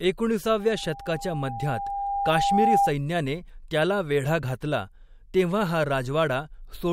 एकोणीसाव्या शतकाच्या मध्यात काश्मिरी सैन्याने त्याला वेढा घातला तेव्हा हा राजवाडा